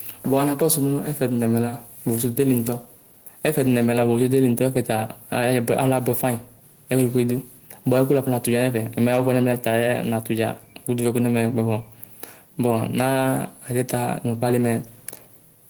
Buaa nakɔsu ɛfɛ nu ɛfɛ du nɛmɛla busu duyili nutɔ. Ɛfɛ du nɛmɛ la vovoedoli ŋto. Ɛmɛ awafue nɛmɛ taɛ natudza, yakutu vuɛku nɛmɛ bɔbɔ. Bɔ naɣa Adeta nu kpalime